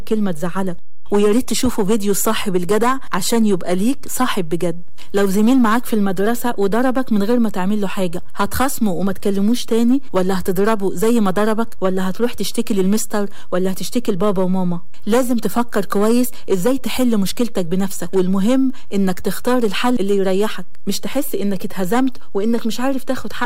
كلمه تزعلك ويا ريت تشوفوا فيديو صاحب الجدع عشان يبقى ليك صاحب بجد لو زميل معاك في المدرسه وضربك من غير ما تعمل له حاجه هتخاصمه وما تكلموش تاني ولا هتضربه زي ما ضربك ولا هتروح تشتكي للمستر ولا هتشتكي لبابا وماما لازم تفكر كويس ازاي تحل مشكلتك بنفسك والمهم انك تختار الحل اللي يريحك مش تحس انك اتهزمت وانك مش عارف تاخد